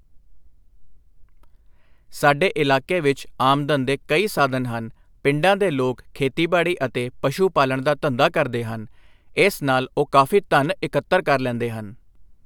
ਸਾਡੇ ਇਲਾਕੇ ਵਿੱਚ ਆਮਦਨ ਦੇ ਕਈ ਸਾਧਨ ਹਨ ਪਿੰਡਾਂ ਦੇ ਲੋਕ ਖੇਤੀਬਾੜੀ ਅਤੇ ਪਸ਼ੂ ਪਾਲਣ ਦਾ ਧੰਦਾ ਕਰਦੇ ਹਨ ਇਸ ਨਾਲ਼ ਉਹ ਕਾਫ਼ੀ ਧੰਨ ਇਕੱਤਰ ਲੈਂਦੇ ਹਨ।